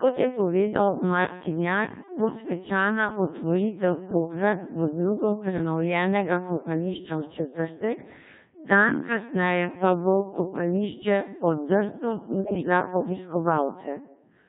Kot je povedal Martinjak, bo svečana otvoritev tokrat v drugo prenovljenega kopališča v četrtek, dan kasneje pa bo kopališče odrto tudi za obiskovalce.